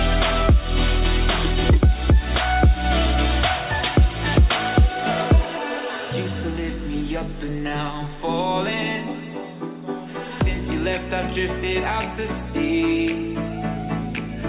lift me up and now I'm falling Since you left I drifted out to sea